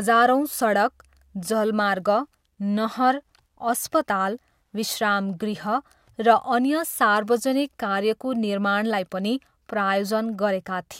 हजारौँ सडक, जलमार्ग, नहर, अस्पताल, विश्रामगृह र अन्य सार्वजनिक कार्यको निर्माणलाई पनि प्रायोजन गरेका